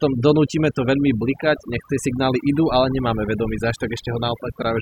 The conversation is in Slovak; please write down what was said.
potom donútime to veľmi blikať, nech tie signály idú, ale nemáme vedomý zážitok, ešte ho naopak práve